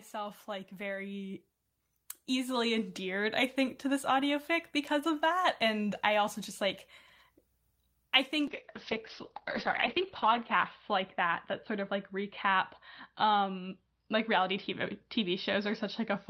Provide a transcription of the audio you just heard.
myself like very easily endeared I think to this fic because of that and I also just like I think fics or sorry, I think podcasts like that that sort of like recap um like reality TV TV shows are such like a